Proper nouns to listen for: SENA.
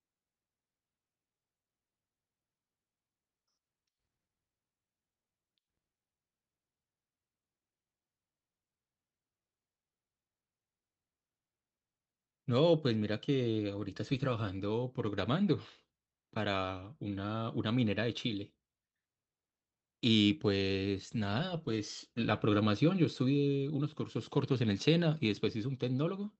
No, pues mira que ahorita estoy trabajando programando para una, una minera de Chile. Y pues nada, pues la programación, yo estudié unos cursos cortos en el SENA y después hice un tecnólogo